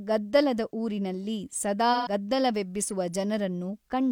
ಗದ್ದಲದ ಊರಿನಲ್ಲಿ ಸದಾ ಗದ್ದಲವೆಬ್ಬಿಸುವ ಜನರನ್ನು ಕಂಡ.